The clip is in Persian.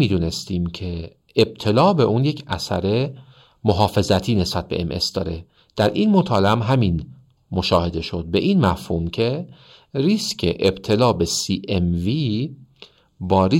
میدونستیم که ابتلا به اون یک اثر محافظتی نسبت به ام داره در این مطالعه همین مشاهده شد به این مفهوم که ریسک ابتلا به CMV با